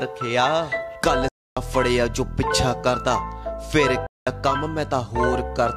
ਰੱਖਿਆ ਕੱਲ ਫੜਿਆ ਜੋ ਪਿੱਛਾ ਕਰਦਾ ਫਿਰ ਕੰਮ ਮੈਂ ਤਾਂ ਹੋਰ ਕਰਦਾ